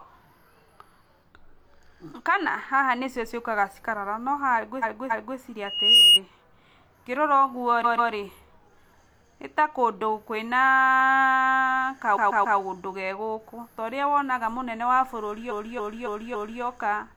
kana haha nĩcio ciũkaga cikarara, no haha ngwĩciria atĩrĩrĩ, ngĩrora ũguo rĩ nĩ ta kũndũ kwĩnaaa kaũndũ ge gũkũ ta ũrĩa wonaga mũnene wa bũrũri oka